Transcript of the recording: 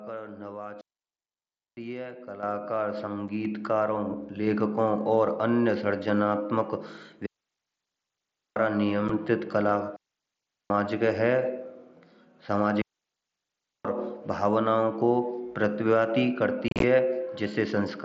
लगाकर नवाचार करती है। कलाकार, संगीतकारो, लेखको और अन्य सृजनात्मक द्वारा नियमित कला सामाजिक है सामाजिक भावनाओ को प्रतिवादित करती ह जिससे